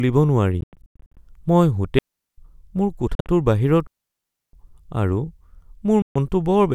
খুলিব নোৱাৰি মই হোটেলৰ মোৰ কোঠাটোৰ বাহিৰত আৰু মোৰ মনটো বৰ